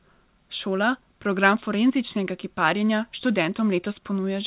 Šola program forenzičnega kiparjenja študentom letos ponuja